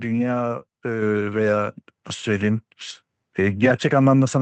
dünya e, veya nasıl söyleyeyim e, gerçek anlamda sana